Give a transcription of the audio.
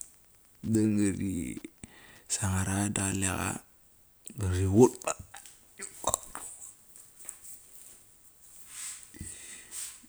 Dang dang